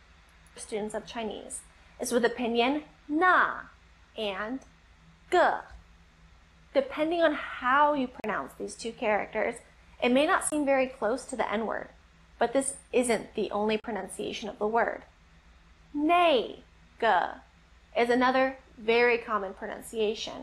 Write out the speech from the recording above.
Students of Chinese is with the pinyin na and ge. Depending on how you pronounce these two characters, it may not seem very close to the N word, but this isn't the only pronunciation of the word. Nei ge is another very common pronunciation.